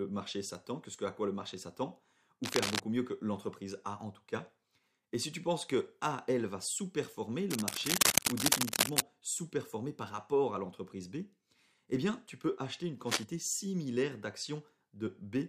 marché s'attend, que ce à quoi le marché s'attend, ou faire beaucoup mieux que l'entreprise A en tout cas, et si tu penses que A, elle, va sous-performer le marché, ou définitivement sous-performer par rapport à l'entreprise B, eh bien, tu peux acheter une quantité similaire d'actions de B